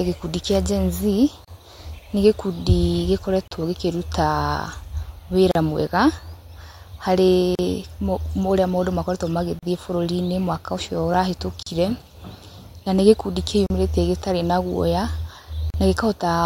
gĩkundi kĩa Gen-Z, nĩ gĩkundi gĩkoretwo gĩkúruta wĩra mwega harĩ ũrĩa maũndũ makoretwo magĩthiĩ burũri-inĩ mwaka ũcio ũrahĩtũkire. Na nĩ gĩkundi kĩyumĩrĩtie gĩtarĩ na guoya na gĩkahota